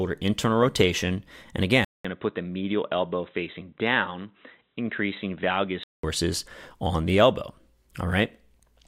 internal rotation. And again, it's going to put the medial elbow facing down, increasing valgus forces on the elbow. All right.